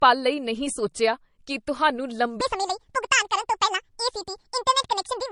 ਪਲ ਲਈ ਨਹੀਂ ਸੋਚਿਆ ਕੀ ਤੁਹਾਨੂੰ ਲੰਬੇ ਸਮੇਂ ਲਈ ਭੁਗਤਾਨ ਕਰਨ ਤੋਂ ਪਹਿਲਾਂ ਏ.ਸੀ.ਟੀ. ਇੰਟਰਨੈਟ ਕਨੈਕਸ਼ਨ ਦੀ